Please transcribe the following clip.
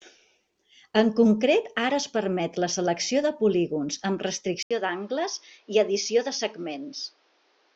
En concret ara es permet la selecció de polígons, amb restricció d'angles i edició de segments.